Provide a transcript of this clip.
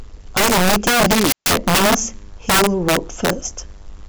I Am meeting Lew At Monk's Hill Road First